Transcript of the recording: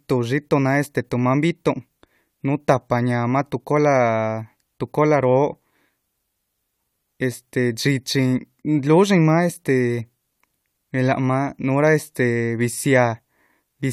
xiitu náha este tuhu maan bi´tuhn núhu tahpa ñáhamah tu cola ró, este dxíchin luhudxínmah este. lac mah núhurah este biziáha,